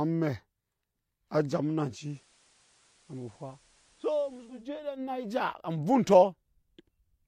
amɛ aja mu nanci emu fwa so emu su je ede naija anvuntɔ